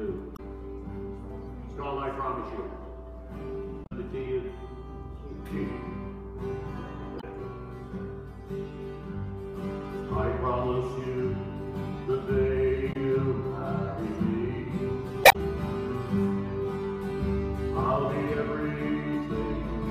It's called I Promise You. it the key?